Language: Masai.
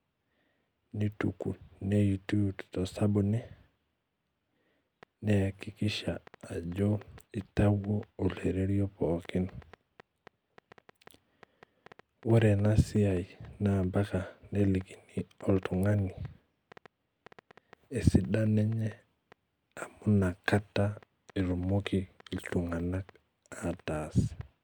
nitukubneyituyut tosabuni niakikisha ajo itawuo oloiterio pooki ore enasia na mbaka nelikini oltungani esidano enye amu nakata etumoki ltunganak ataas